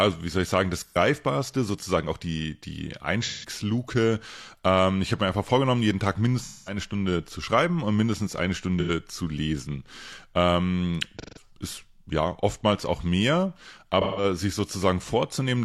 ja, wie soll ich sagen, das Greifbarste, sozusagen auch die, die Einstiegsluke. Ähm, ich habe mir einfach vorgenommen, jeden Tag mindestens Stunde zu schreiben und mindestens eine Stunde zu lesen. Ähm, ist ja, oftmals auch mehr, aber sich sozusagen vorzunehmen,